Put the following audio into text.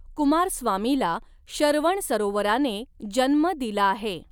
कुमारस्वामीला शरवणसरोवराने जन्म दिला आहे.